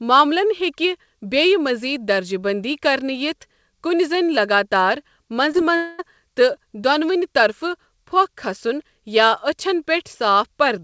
معملن ہیٚكہِ ییہِ مٔزیٖد درجہ بنٛدی کرنہٕ یِتھ کٔنہِ زن لگاتار منٛزٕ منٛزٕ تہٕ دونوٕنہِ طرفن پھۄكھ كھسن یا اچھن پیٹھ صاف پردٕ۔